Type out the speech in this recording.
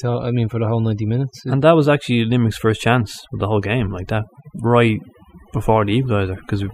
thought, I mean, for the whole 90 minutes. And that was actually Limerick's first chance of the whole game, like that, right before the equaliser, because